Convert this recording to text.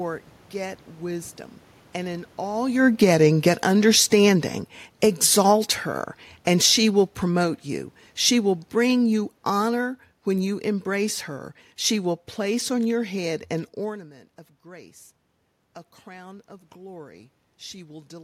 get wisdom. And in all you're getting, get understanding. Exalt her and she will promote you. She will bring you honor when you embrace her. She will place on your head an ornament of grace, a crown of glory she will